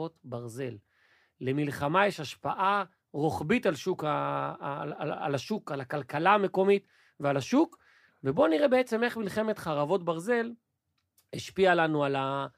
ברזל. למלחמה יש השפעה רוחבית על, שוק על, על, על השוק, על הכלכלה המקומית ועל השוק, ובואו נראה בעצם איך מלחמת חרבות ברזל השפיע לנו על, ה,